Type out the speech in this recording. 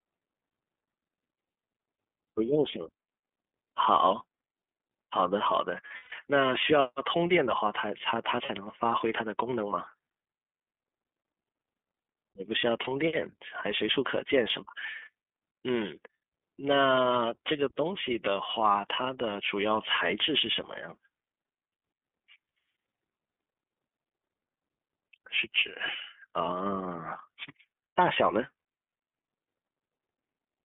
不用是么。好，好的，好的。那需要通电的话，它它它才能发挥它的功能吗？也不需要通电，还随处可见，是吗？嗯，那这个东西的话，它的主要材质是什么呀？是指啊，大小呢？